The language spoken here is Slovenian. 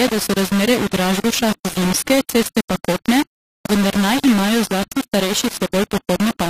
da so razmere v Dražgošah zimske, ceste pa kopne, vendar naj imajo zlasti starejši s seboj pohodne